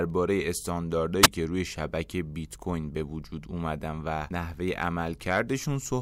درباره استانداردهایی که روی شبکه بیت کوین به وجود اومدن و نحوه عملکردشون